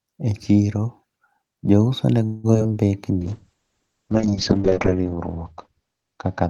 E chiro jouso ne goyo mbekni manyiso ber riwruok kaka